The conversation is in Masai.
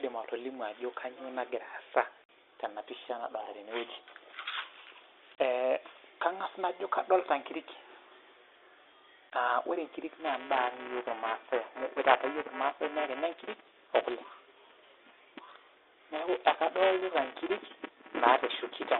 atolimu ajo kainyoo nagira aasa tenapisha nadolita teneweji ,kangas najo kadolita inkirik ,ore inkirik naa endaa ang iyiok irmaasai amu ore apa yiok irmaasai naa ekinya inkirik okule neeku ekadolita inkirik natashoki